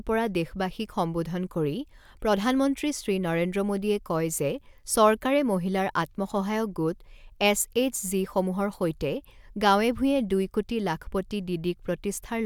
দেশবাসীক সম্বোধন কৰি প্ৰধানমন্ত্ৰী শ্ৰী নৰেন্দ্ৰ মোদীয়ে কয় যে চৰকাৰে মহিলাৰ আত্মসহায়ক গোট এছএইচজি সমূহৰ সৈতে গাঁৱে ভূঞে দুই কোটি লাখপতি দিদিক প্ৰতিষ্ঠাৰ